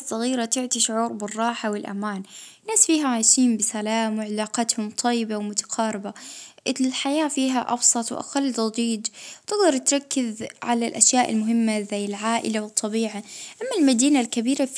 مدينة كبيرة لأن